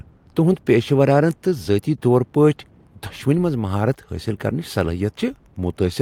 تہنٛد پیشورانہٕ تہٕ ذٲتی طور پٲٹھۍ دۄشوٕنی منٛز مہارت حٲصل کرنٕچ صلٲحیت چھ متٲثر کرن